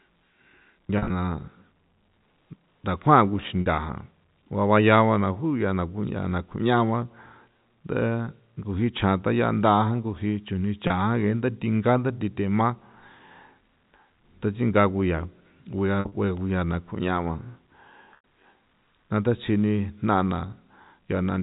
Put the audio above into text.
Ncha na tha kjuago kuxintha ko ja ba ncha baa ko yaa nguñao ba ko icha jiranthaba chunda tjsejinga ko yaa nguñao ntha dachini yaa